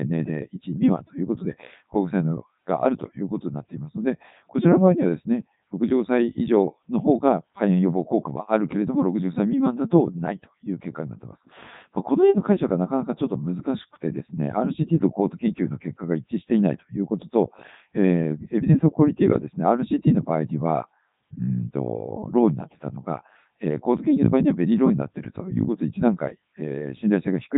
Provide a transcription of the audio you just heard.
0.001未満ということで、交付債のがあるということになっていますので、こちらの場合にはですね、65歳以上の方が肺炎予防効果はあるけれども、65歳未満だとないという結果になっています。まあ、この辺の解釈がなかなかちょっと難しくてですね、RCT とコート研究の結果が一致していないということと、えー、エビデンスのクオリティがですね、RCT の場合には、うんと、ローになってたのが、えー、高度研究の場合にはベリーローになっているということ、一段階、えー、信頼性が低